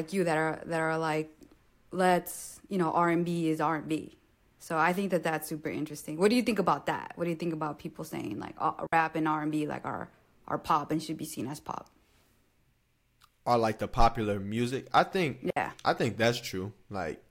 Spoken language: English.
like you that are that are like let's you know r&b is r&b so i think that that's super interesting what do you think about that what do you think about people saying like uh, rap and r&b like are are pop and should be seen as pop are like the popular music i think yeah i think that's true like